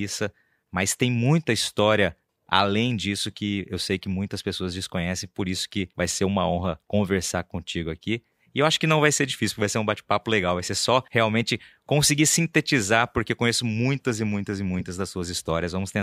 preguiça, mas tem muita história além disso que eu sei que muitas pessoas desconhecem, por isso que vai ser uma honra conversar contigo aqui. E eu acho que não vai ser difícil, vai ser um bate-papo legal, vai ser só realmente conseguir sintetizar, porque conheço muitas e muitas e muitas das suas histórias. Vamos